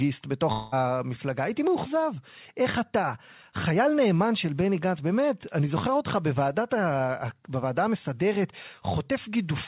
בתוך המפלגה, הייתי מאוכזב. איך אתה, חייל נאמן של בני גנץ, באמת, אני זוכר אותך בוועדת ה... בוועדה המסדרת, חוטף גידופים